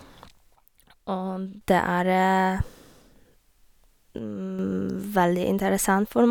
Og det er veldig interessant for